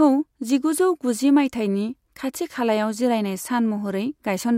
जिगुजौ गुजि माइथायनि खाथि खालायाव जिरायनाय सान महरै गाइसन्दोंमोन।